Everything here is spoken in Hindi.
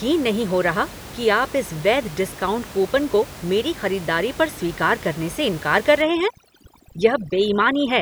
यकीन नहीं हो रहा कि आप इस वैध डिस्काउंट कूपन को मेरी खरीदारी पर स्वीकार करने से इंकार कर रहे हैं। यह बेईमानी है।